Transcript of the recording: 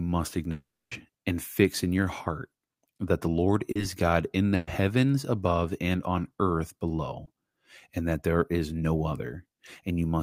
must acknowledge and fix in your heart that the Lord is God in the heavens above and on earth below, and that there is no other and you must